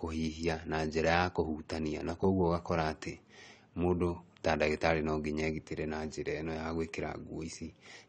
kũhihia na njĩra ya kũhutania. Na koguo ũgakora atĩ mũndũ ta ndagĩtarĩ no nginya egitĩre na njĩra ĩno ya gũĩkĩra nguo ici.